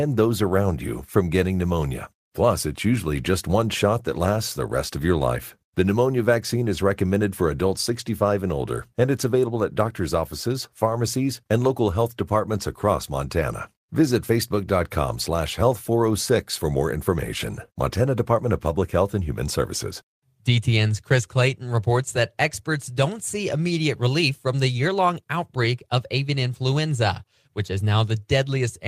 and those around you from getting pneumonia. Plus, it's usually just one shot that lasts the rest of your life. The pneumonia vaccine is recommended for adults 65 and older, and it's available at doctors' offices, pharmacies, and local health departments across Montana. Visit facebook.com slash health406 for more information. Montana Department of Public Health and Human Services. DTN's Chris Clayton reports that experts don't see immediate relief from the year long outbreak of avian influenza, which is now the deadliest